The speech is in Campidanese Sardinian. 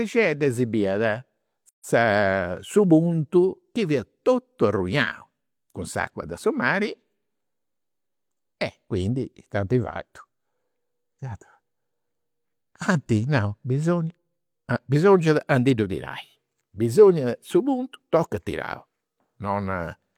crostixedda e si biriat sa su puntu chi fiat totu arruinau, cun s'acua de su mari. Quindi it'ant fatu ant nau bisogna, abisongiat a ndi ddus tirai, bisogna, su puntu tocat tirau, non.